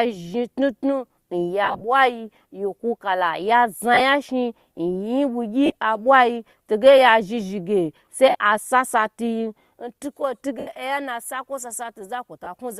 zhi knu knu nya bwayi yika kala ya za yan bwuyi toge ya zhi zhigu sai asa sa tiyin ntukwo tin nge oyen na sakwo sasa tiza kwo ta ku za